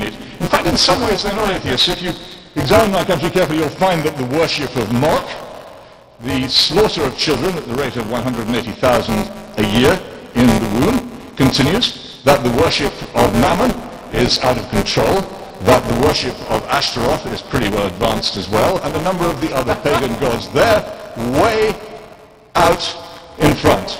it. In fact, in some ways, they're not atheists. If you Examine my country carefully, you'll find that the worship of Moloch, the slaughter of children at the rate of 180,000 a year in the womb continues, that the worship of Mammon is out of control, that the worship of Ashtaroth is pretty well advanced as well, and a number of the other pagan gods. They're way out in front